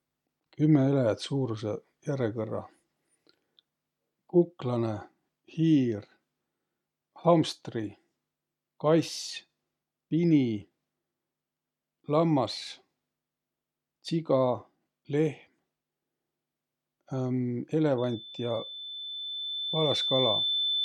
Kümme eläjät suurusõ järekõrrah: kuklanõ, hiir, hamstri, kass, pini, lammas, tsiga, lehm, elevant ja valaskala.